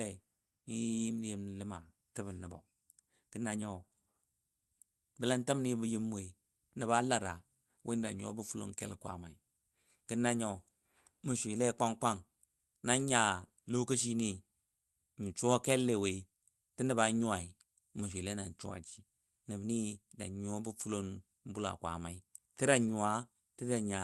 Lei bə yɨyɨ yɨm Ləma təbə nəbo. Gə nanyo, bələməmtəmnɨ bə yəmwoi nəbə Lədə wonɨ da nyuwa bə FuLon KeL Kwaa mai, ganan yo, mə swiLe Kwang Kwqang nanya. nɨ mə suwa keLLe woi, tə na banyu wai, mə swiLen an suwaJɨ. Nəbnɨ janyuwa bə FuLon Bulla kwaamai tə da nyuwa tədanya